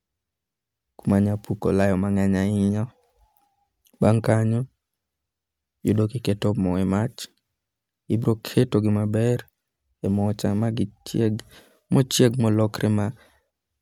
kuma nyapuko olayo mang'eny ahinya. Bang' kanyo yudo kiketo mo e mach. Ibiro keto gi maber e mo cha mochieg molokre ma